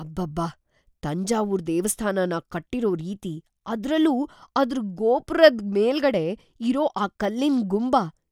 ಅಬ್ಬಬ್ಬಾ! ತಂಜಾವೂರ್ ದೇವಸ್ಥಾನನ ಕಟ್ಟಿರೋ ರೀತಿ, ಅದ್ರಲ್ಲೂ ಅದ್ರ್ ಗೋಪ್ರದ್ ಮೇಲ್ಗಡೆ ಇರೋ ಆ ಕಲ್ಲಿನ್‌ ಗುಂಬ